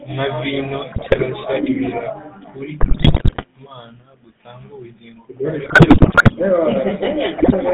nka vino nshyashya ibira, ukuri kw’imana gutanga ubugingo kwari gushwanyuza ibishaje,